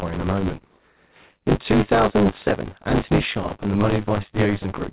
why in a moment. In 2007, Anthony Sharp and the Money Advice Liaison Group